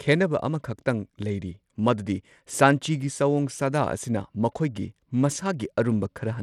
ꯈꯦꯟꯅꯕ ꯑꯃꯈꯛꯇꯪ ꯂꯩꯔꯤ ꯃꯗꯨꯗꯤ ꯁꯟꯆꯤꯒꯤ ꯁꯥꯑꯣꯡ ꯁꯥꯗꯥ ꯑꯁꯤꯅ ꯃꯈꯣꯏꯒꯤ ꯃꯁꯥꯒꯤ ꯑꯔꯨꯝꯕ ꯈꯔ